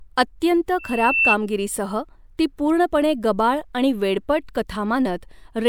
अत्यंत खराब कामगिरीसह ती पूर्णपणे गबाळ आणि वेडपट कथा मानत,